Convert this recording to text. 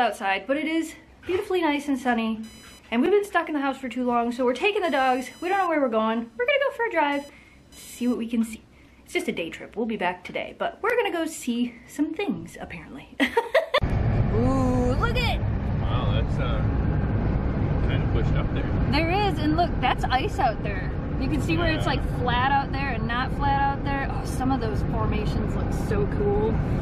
outside, but it is beautifully nice and sunny. And we've been stuck in the house for too long, so we're taking the dogs. We don't know where we're going. We're gonna go for a drive, see what we can see. It's just a day trip. We'll be back today, but we're gonna go see some things, apparently. there. There is, and look, that's ice out there. You can see yeah. where it's like flat out there and not flat out there. Oh, some of those formations look so cool.